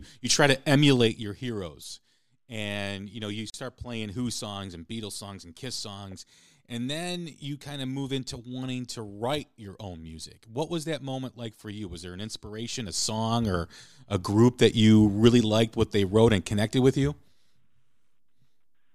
you try to emulate your heroes, and you know, you start playing Who songs and Beatles songs and Kiss songs, and then you kind of move into wanting to write your own music. What was that moment like for you? Was there an inspiration, a song, or a group that you really liked what they wrote and connected with you?